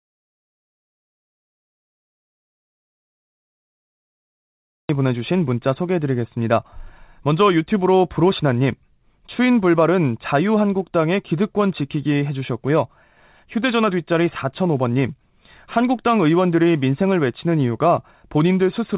보내주신 문자 소개해드리겠습니다. 먼저 유튜브로 브로시나님. 추인 불발은 자유한국당의 기득권 지키기 해주셨고요. 휴대전화 뒷자리 4005번님. 한국당 의원들이 민생을 외치는 이유가 본인들 스스로